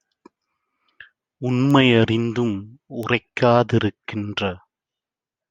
உண்மை யறிந்தும் உரைக்கா திருக்கின்ற